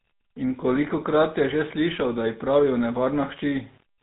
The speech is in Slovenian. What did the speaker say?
In kolikokrat je že slišal, da ji pravijo nevarna hči?